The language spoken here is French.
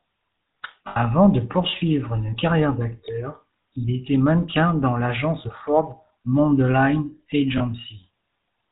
Avant de poursuivre une carrière d’acteur, il était mannequin dans l’agence Ford Modeling Agency.